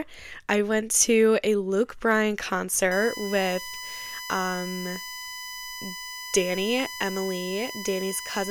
I went to a Luke Bryan concert with um, Danny, Emily, Danny's cousin